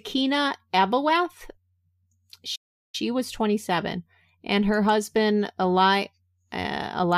Sakina Abowath, she was 27, and her husband Eli- uh,